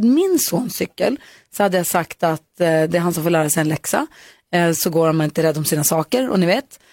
min sons cykel så hade jag sagt att eh, det är han som får lära sig en läxa eh, så går han inte rädd om sina saker och ni vet.